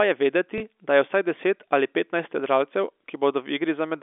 je vedeti, da je vsaj deset ali petnajst jadralcev, ki bodo v igri za